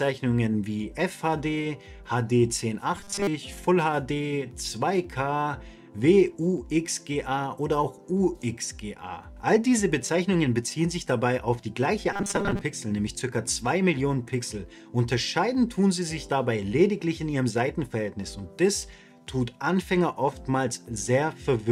Bezeichnungen wie FHD, HD 1080, Full HD, 2K, WUXGA oder auch UXGA. All diese Bezeichnungen beziehen sich dabei auf die gleiche Anzahl an Pixeln, nämlich ca. 2 Millionen Pixel. Unterscheiden tun sie sich dabei lediglich in ihrem Seitenverhältnis und das tut Anfänger oftmals sehr verwirren.